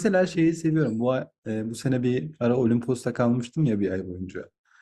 mesela şeyi seviyorum. Bu ay- e, bu sene bir ara Olimpos'ta kalmıştım ya bir ay boyunca.